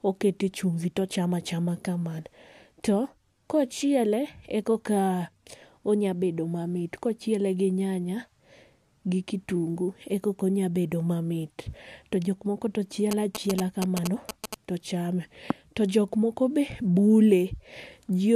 okete chumvi to ochamachama kamano. To kochiele ,e koka onya bedo mamit, kochiele gi nyanya gi kitunguu e koka onya bedo mamit. To jok moko to chiele achiela kamano to chame. To jok moko be bule, ji